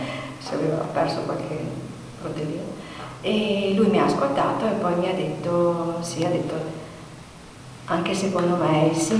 se aveva perso qualche proteina. E lui mi ha ascoltato e poi mi ha detto, sì, ha detto, anche secondo me il